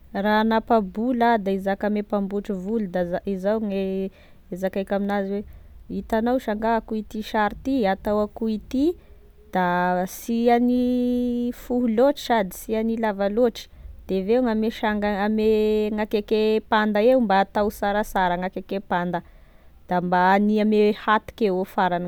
Raha hagnapa-bolo ah da hizaka ame mpamboatra volo da izao gne zakaiko aminazy hoe: hitanay sha ka akoa ty sary ty atao akoa ity sy hany fohy sady sy hany lava loatry, de aveo gn'ame sang- ame gn'akeke panda eo mba atao sarasara gn'akeke panda da mba hany ame hatoky eo e farany